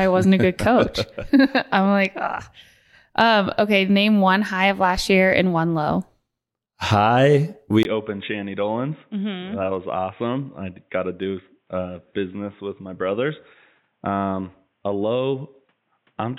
I wasn't a good coach. I'm like, ah. Um, okay, name one high of last year and one low. Hi, we opened Shanty Dolan's. Mm-hmm. That was awesome. I got to do uh, business with my brothers. Um, a low, I'm